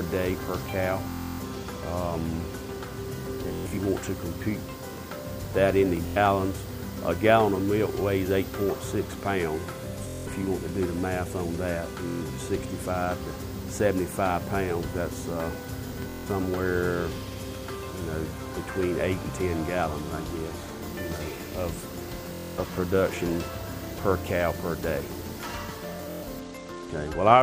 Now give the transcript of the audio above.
day per cow. Um, and if you want to compute that into gallons, a gallon of milk weighs 8.6 pounds. So if you want to do the math on that, you 65 to 75 pounds, that's uh, somewhere, you know, between eight and 10 gallons, I guess, you know, of, of production per cow per day. Okay, well our